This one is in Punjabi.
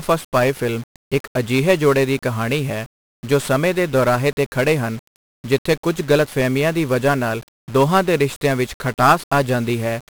ਆਵ੍ ਅ ਸਪਾਈ ਫਿਲਮ ਇੱਕ ਅਜਿਹੇ ਜੋੜੇ ਦੀ ਕਹਾਣੀ ਹੈ, ਜੋ ਸਮੇਂ ਦੇ ਦੌਰਾਹੇ ਤੇ ਖੜ੍ਹੇ ਹਨ, ਜਿੱਥੇ ਕੁਝ ਗਲਤਫਹਿਮੀਆਂ ਦੀ ਵਜ੍ਹਾ ਨਾਲ ਦੋਹਾਂ ਦੇ ਰਿਸ਼ਤਿਆਂ ਵਿੱਚ ਖਟਾਸ ਆ ਜਾਂਦੀ ਹੈ,